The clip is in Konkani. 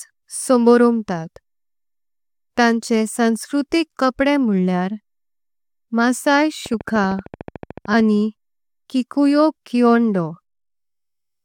सोंमोरोम्तात तांचे संस्कृतिक कपडे। म्होळ्ले मासाई शुका आनी किकुइयो किओंडो